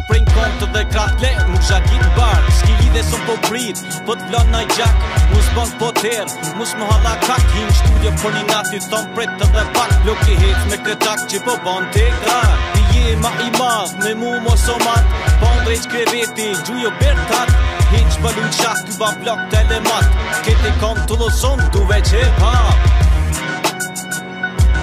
prejnë kontë dhe kratë le mu gjitë barë Ski lidhe sëm po prit po të vlon në gjak Mus bon po terë mus mu halla kak Hinë shtu për po një natë të të tak që po ban të krak Pije ma i madh me mu mo somat Pan drejt kre veti gjujo bertat Hiq balu qak ty ba plak telemat Keti kam të loson duve që e pap